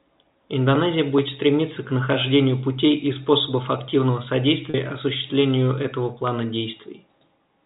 Индонезия будет стремиться к нахождению путей и способов активного содействия осуществлению этого плана действий.